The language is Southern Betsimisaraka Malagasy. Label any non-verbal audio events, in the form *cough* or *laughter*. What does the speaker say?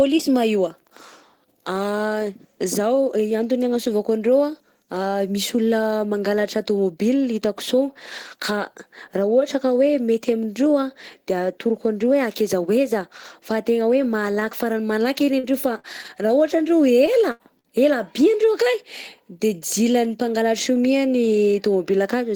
Polisy ma io a? _x000D_ *hesitation* Zao i antony anatsovako andreo a, *hesitation* misy olona mangalatra tômôbila itako sô ka raha ohatra ka oe mety amdrô a, de atoroko amindreo oe akeza ho eza fa tena hoe malaky farany malaky anie ndrô fa raha ohatra andro ela ela bi ndreo any, de dilan'ny mpangalatra eo my ny *hesitation* tômôbila akato,